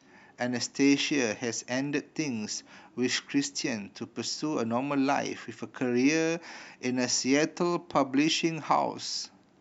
Anastasia has end things with Christian to pursue a normal life with a career in a Seattle publishing house